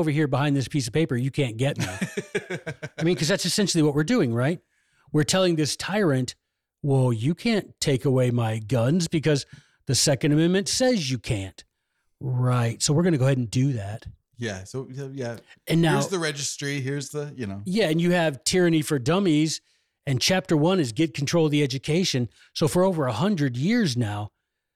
over here behind this piece of paper. You can't get me. I mean, because that's essentially what we're doing, right? We're telling this tyrant, well, you can't take away my guns because the Second Amendment says you can't. Right. So we're going to go ahead and do that. Yeah. So yeah. And now here's the registry. Here's the you know. Yeah, and you have tyranny for dummies and chapter one is get control of the education. So for over a hundred years now,